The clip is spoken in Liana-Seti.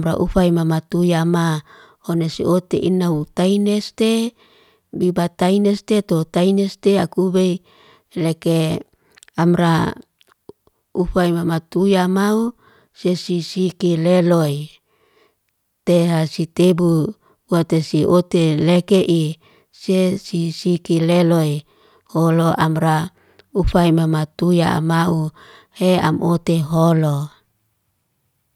amra ufaya mamatuyama, hones ote ina'u taineste. Biba taineste to taineste, a kube leke amra ufay mamatuyamau sese siki leloy. Te hasi tebu watesi ote leke i sese siki leloy. Holo amra ufay mamatoyam mau he am ote holoh.